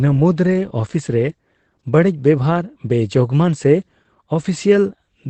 ᱤᱱᱟᱹ ᱢᱩᱫᱨᱮ ᱚᱯᱷᱤᱥ ᱨᱮ ᱵᱟᱹᱲᱤᱡ ᱵᱮᱣᱦᱟᱨ, ᱵᱮᱼᱡᱳᱜᱢᱟᱱ ᱥᱮ ᱚᱯᱷᱤᱥᱤᱭᱟᱞ